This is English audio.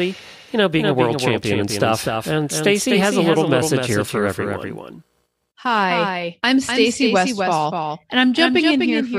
you know, being a world champion and stuff. And Stacy has a little message here for everyone. Hi, I'm Stacy Westfall, and I'm jumping in here